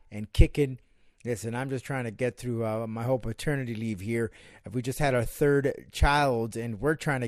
and kicking Listen, I'm just trying to get through uh, my whole paternity leave here. We just had our third child, and we're trying to